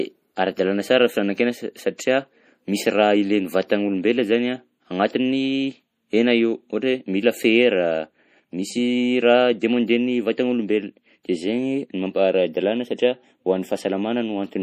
ara-dalàna sara fihinanan-kena sa- satria misy raha ilain'ny vatan'olombelona zany agnatin'ny hena io ohatra hoe mila fera, misy raha demanden'ny vatan'olombelona de zaigny mampa-ara-dalàna satria ho an'ny fahasalamana no antony